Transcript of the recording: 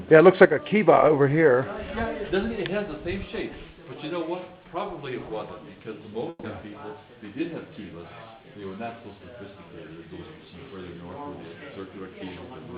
Yeah, it looks like a kebab over here. Yeah, it doesn't it has the same shape. But you know what? Probably it wasn't because the Mokia people, they did have kebabs. They were not so sophisticated as those further north where the circular kebabs that more